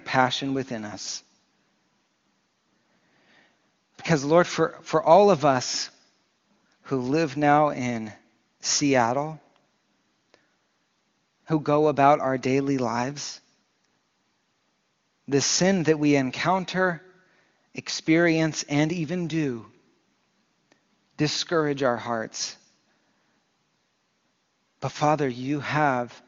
passion within us. Because, Lord, for, for all of us who live now in Seattle, who go about our daily lives, the sin that we encounter experience, and even do discourage our hearts. But Father, you have